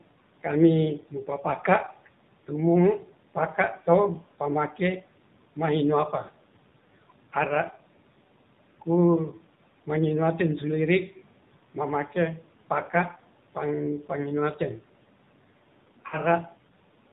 kami nupapaka tumungu paka to pamake manihoapa, ara ku manginoaten slirik mamake paka pang-panginoas cen ara